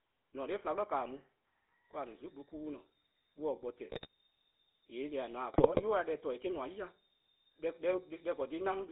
:mor :on :ne 'nor flan 'bli ka-' mu-dih, 'de :a-a' :zuku' gbu :ne, on se bo :tehn. :yee' deh :a :ne-a ken 'yu-a deh :torne' eh-: nmor 'yi-dih, deh :eh :korn-a dhih 'de 'on kpa 'o 'nynuu: